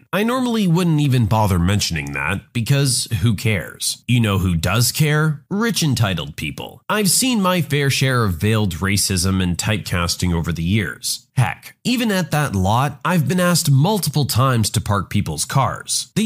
I normally wouldn't even bother mentioning that because who cares? You know who does care? Rich entitled people. I've seen my fair share of veiled racism and typecasting over the years. Heck, even at that lot, I've been asked multiple times to park people's cars. They